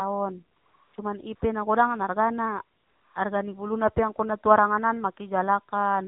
sataon, cuman ipe nagodangan argana, arga ni buluna pe angkon na tu aranganan ma ke i jalakan,